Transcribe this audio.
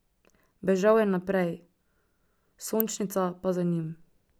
Bežal je naprej, Sončnica pa za njim.